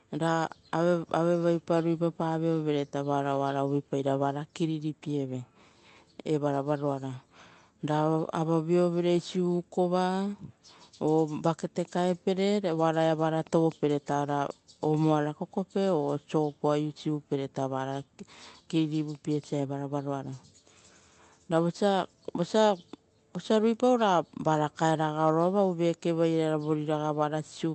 ra avepa ruipapa vio vere, varao oara uvuipai ra vuivui verapape. Ra airepe evara vara varoara. Avaiovere eisi ukova, aveva uko gurupava ra varaia vara, tovo iovere. Ra omo vuivui vera, tovoiovere ora sopua aia vara sopuivere varoara uearo piesa. Vosa ruipaio vere, ra aveia, veke vara ogata iovere, ra voari